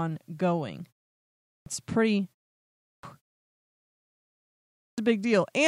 going that's pretty a big deal. And